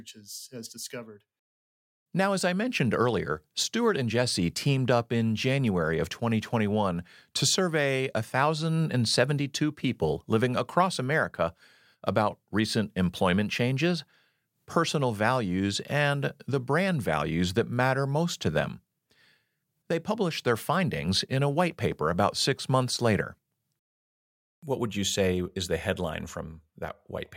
has has discovered. Now, as I mentioned earlier, Stuart and Jesse teamed up in January of 2021 to survey 1,072 people living across America about recent employment changes, personal values, and the brand values that matter most to them. They published their findings in a white paper about six months later what would you say is the headline from that white